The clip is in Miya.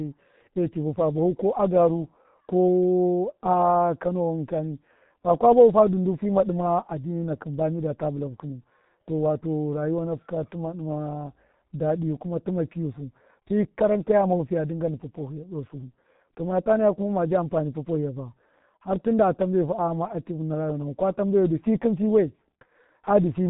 tṫvu fa babu ko agaru ko a kano wankṫn kani faka bahu fadu fima tu dṫma addini inakṫn ba mida ta tula fu kṫnu to wato rayuwa nafu ka lṫma dṫma dadṫyu kuma tṫma piyusu fi karan kaye ghamafu fiya dṫnga papuwa hiya fu doo sṫbṫ to muna ta naya kuma ma ji amfani papuwa hiya fa har tunda a tambe fu a ghama atṫvṫ na rayuwa na fo kwa tambe fu du fi kṫn fi we hadu fi